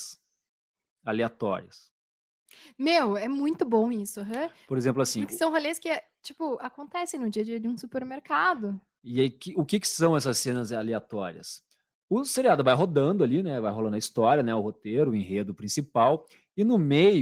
aleatórias. Meu, é muito bom isso, Por exemplo, assim. Porque são rolês que, é, tipo, acontecem no dia a dia de um supermercado. E aí, que, o que, que são essas cenas aleatórias? O seriado vai rodando ali, né? Vai rolando a história, né? O roteiro, o enredo principal. E no meio